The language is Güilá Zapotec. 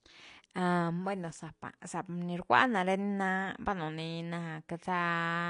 Bueno za´pa, za ni rgua ni na’ré ni na, bueno ni na queity za